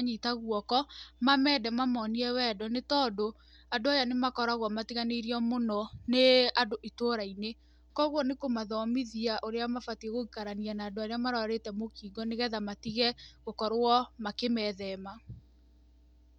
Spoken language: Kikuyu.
guoko, mamende mamonie wendo. Nĩ tondũ, andũ aya nĩ makoragwo matiganĩirio mũno nĩ andũ itũũra-inĩ. Kũguo nĩ kũmathomithia ũrĩa mabatiĩ gũikarania na andũ arĩa marũarĩte Mũkingo nĩgetha matige gũkorwo makĩmethema.